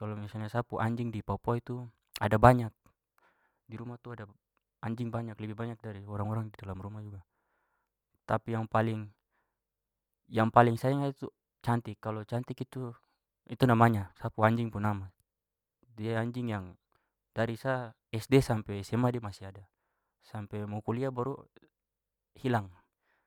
kalau misalnya sa pu anjing di papua itu ada banyak. Di rumah itu ada anjing banyak, lebih banyak dari orang-orang di dalam rumah ini. Tapi yang paling saya ingat itu cantik. Kalau cantik itu, itu namanya, sa pu anjing pu nama. Dia anjing yang dari sa SD sampai SMA da masih ada. Sampe mau kuliah baru hilang.